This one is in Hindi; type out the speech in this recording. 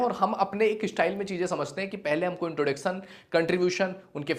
और हम अपने एक स्टाइल में चीज़ें समझते हैं कि पहले हमको इंट्रोडक्शन कंट्रीब्यूशन उनके